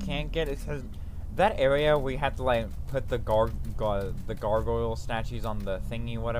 can get is because that area we had to like put the gar, gar the gargoyle statues on the thingy